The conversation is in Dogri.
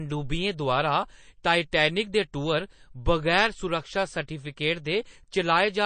पनडुब्बियें द्वारा टाइटैनिक दे टूर बगैर सुरक्षा सर्टिफिकेट दे चलाए